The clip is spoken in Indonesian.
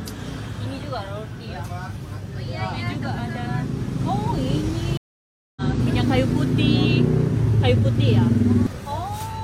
ini juga roti ya oh, iya iya, ini juga ada oh ini minyak kayu putih kayu putih ya oh